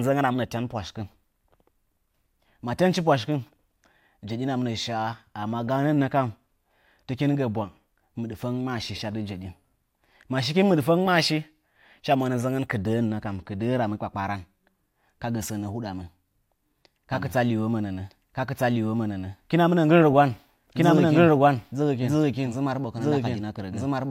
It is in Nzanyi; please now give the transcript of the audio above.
nzəngəna mɨnə tyan pwashkɨn. Ma tyanchi pwashin amma jeɗina mɨnə shaa amma tɨkin gə bwang, mɨɗfəngmaashi shaɗɨ jeɗin. Ma shikin mɨɗfəngmaashi hɨcha mwana nzəngən, kɨɗəh nə kam, kɨdəh ramə kpa kparan ka gə səə ələ gamə ka kɨtsa liwomə nəə. Hɨkina mɨnə nggɨrə ɓwa dzɨngəkin dzɨgɨkin nəə marɓokənə nda kadin a kɨrəagən.